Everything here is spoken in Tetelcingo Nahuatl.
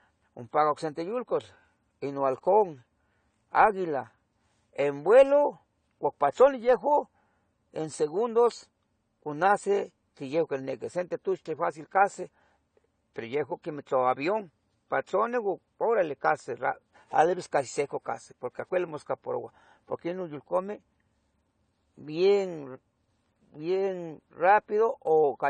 Ompa ocsenteh yulcatl, ino halcón, águila, en vuelo cuac patlani yehu, en segundos, conahsi tlen yeh quiniqui, senteh tuchtli fácil cahsi, pero yehua quemeh tle avión, patloni ua orale cahsi rap, tlalibisca ihsiuca cahsis porque acocuili moescaparouah, porque ino yulcameh, bien, bien rápido u